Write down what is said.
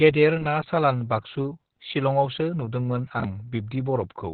गेदेर ना सालान बागसू सिलङावसो नुदोंमोन आं बिब्दि बरफखौ